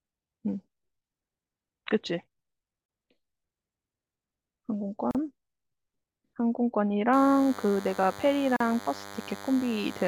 응. 그치? 항공권? 항공권이랑 그 내가 페리랑 버스 티켓 콤비 되어